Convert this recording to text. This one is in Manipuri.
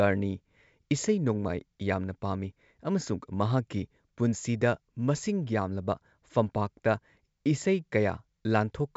ꯖꯠꯀꯔꯅꯤ ꯏꯁꯩ ꯅꯣꯡꯃꯥꯏ ꯌꯥꯝꯅ ꯄꯥꯝꯃꯤ ꯑꯃꯁꯨꯡ ꯃꯍꯥꯛꯀꯤ ꯄꯨꯟꯁꯤꯗ ꯃꯁꯤꯡ ꯌꯥꯝꯂꯕ ꯐꯝꯄꯥꯛꯇ ꯏꯀꯩ ꯀꯌꯥ ꯂꯥꯟꯊꯣꯛꯈ꯭ꯔꯦ꯫